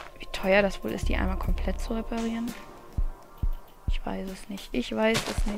teuer das wohl ist, die einmal komplett zu reparieren. Ich weiß es nicht. Ich weiß es